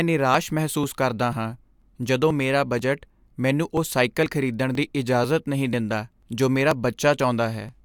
ਨਿਰਾਸ਼ ਮਹਿਸੂਸ ਕਰਦਾ ਹਾਂ ਜਦੋਂ ਮੇਰਾ ਬਜਟ ਮੈਨੂੰ ਉਹ ਸਾਈਕਲ ਖਰੀਦਣ ਦੀ ਇਜਾਜ਼ਤ ਨਹੀਂ ਦਿੰਦਾ ਜੋ ਮੇਰਾ ਬੱਚਾ ਚਾਹੁੰਦਾ ਹੈ।